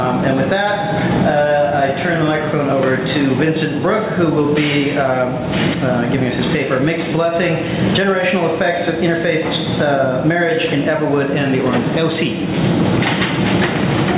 Um, and with that, uh, I turn the microphone over to Vincent Brook, who will be um, uh, giving us his paper, Mixed Blessing, Generational Effects of Interfaith Marriage in Everwood and the OC.